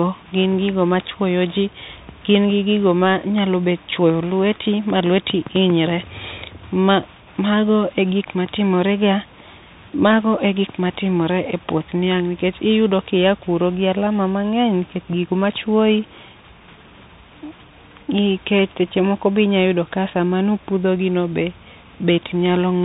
go gin gigo macguyo jii gin gigo manya chuoyo lweti ma lweti hinyre. .Ma mago e gike matimre ga mago e gik matimre e puoth niang' nikech iyudo ka iwuok kuro gi alama mang'eny nikech gik machwowi nikech seche moko be inya yudo ka seche mane upudho gi no be beti nyalo